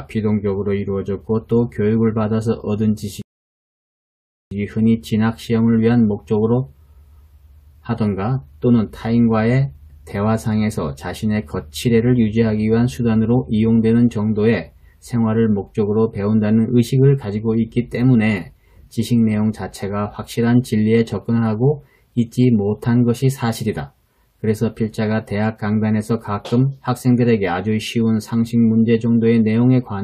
비동적으로 이루어졌고 또 교육을 받아서 얻은 지식이 흔히 진학 시험을 위한 목적으로 하던가 또는 타인과의 대화상에서 자신의 거치애를 유지하기 위한 수단으로 이용되는 정도의 생활을 목적으로 배운다는 의식을 가지고 있기 때문에 지식 내용 자체가 확실한 진리에 접근하고 잊지 못한 것이 사실이다. 그래서 필자가 대학 강단에서 가끔 학생들에게 아주 쉬운 상식 문제 정도의 내용에